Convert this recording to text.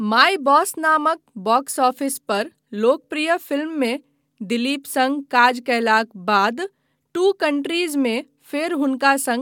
माई boss नामक box office पर लोकप्रिय फिल्ममे दिलीप सङ्ग काज कयलाक बाद टू कंट्रीजमे फेर हुनका सङ्ग